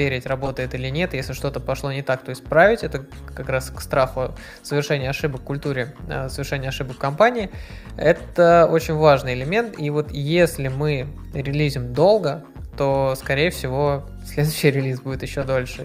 проверить, работает или нет, если что-то пошло не так, то исправить. Это как раз к страху совершения ошибок в культуре, э, совершения ошибок в компании. Это очень важный элемент. И вот если мы релизим долго, то, скорее всего, следующий релиз будет еще дольше.